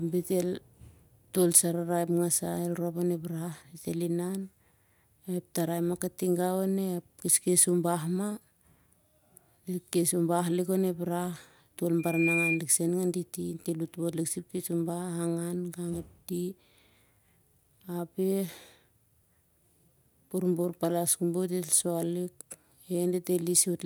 dit el tol sararai ep ngasah el rop on ep rah. Tarai on ep keskes ubah dit el wotwot sen on ep rah. Del tol baranagan lik sen ngan dit i. Kes ubah angan gang tea ap e borbor palas kobot del sol lik ap del his